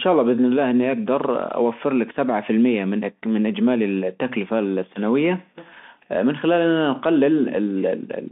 شاء الله بإذن الله إنى أجدر أوفرلك سبعة في المئة من إچمالى التكلفة السنوية من خلال إننا نقلل ال-الوقت